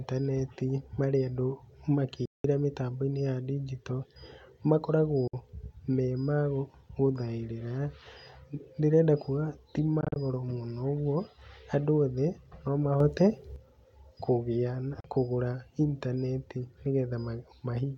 intaneti marendwo makĩingĩra mitambo-inĩ ya ndinjito makoragwo me mao guthaĩrĩra ndĩrenda kuga ti magoro mũno ũgũo andũ othe no mahote ,kũgĩa na kũgũra intaneti nĩgetha mahingie